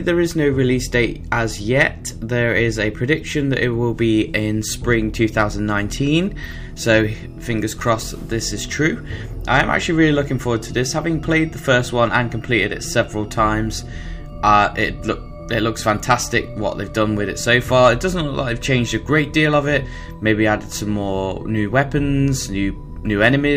there is no release date as yet, there is a prediction that it will be in spring 2019 so fingers crossed this is true. I am actually really looking forward to this having played the first one and completed it several times. Uh, it looked it looks fantastic what they've done with it so far. It doesn't look like they've changed a great deal of it. Maybe added some more new weapons, new new enemies,